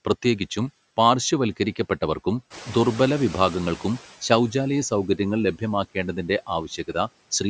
പ്രത്യേകിച്ചും പാർശ്വവൽക്കരിക്കപ്പെട്ടവർക്കും ദുർബല വിഭാഗങ്ങൾക്കും ശൗചാലയ സൗകര്യങ്ങൾ ലഭ്യമാക്കേണ്ടതിന്റെ ആവശ്യകത ശ്രീ